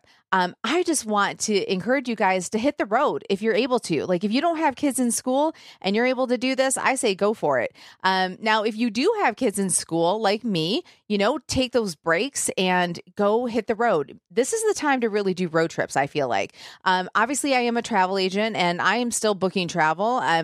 Um, I just want to encourage you guys to hit the road if you're able to. Like, if you don't have kids in school and you're able to do this, I say go for it. Um, now, if you do have kids in school, like me, you know, take those breaks and go hit the road. This is the time to really do road trips, I feel like. Um, obviously, I am a travel agent and I am still booking travel. Um,